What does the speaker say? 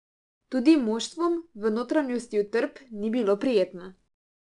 Tudi moštvom v notranjosti utrdb ni bilo prijetno.